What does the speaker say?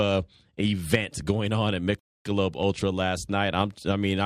a event going on at Michelob Ultra last night. I'm, I mean,